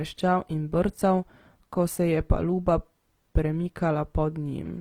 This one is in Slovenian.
vreščal in brcal, ko se je paluba premikala pod njim.